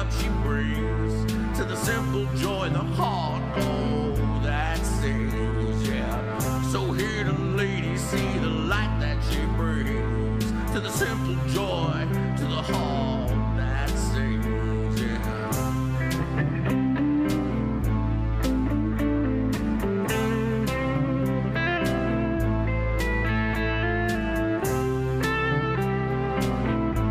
up she brings to the simple joy, the